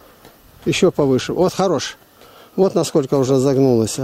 Еще повыше. Вот хорош. Вот насколько уже загнулась